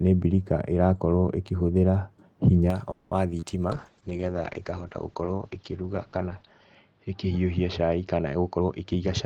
nĩ mbirika ĩrakorwo ĩkĩhũthĩra hinya wa thitima nĩgetha ĩkahota gũkorwo ĩkĩruga kana ĩkĩhiũhia cai kana gũkorwo ikĩiga